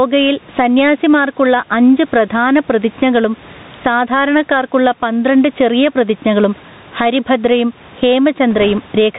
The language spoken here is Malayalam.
യോഗയിൽ സന്യാസിമാർക്കുള്ള അഞ്ച് പ്രധാന പ്രതിജ്ഞകളും സാധാരണക്കാർക്കുള്ള പന്ത്രണ്ടു ചെറിയ പ്രതിജ്ഞകളും ഹരിഭദ്രയും ഹേമചന്ദ്രയും